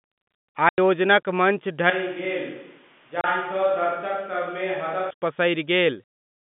आयोजनक मञ्च ढहि गेल जाहिसँ दर्शकसभमे हदस पसरि गेल।